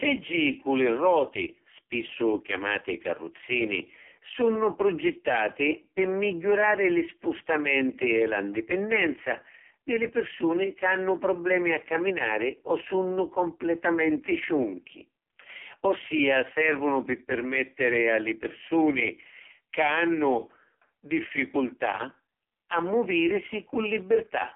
seggi cu li roti, spissu chiamati carruzzini, sunnu prugittati pi migghiurari li spustamenti e la ndipinnenza di li pirsuni ca hannu problemi a caminari o sunnu completamenti ciunchi. Ossia servunu pi pirmittiri a li pirsuni ca hannu difficultà a muvirisi cu libirtà.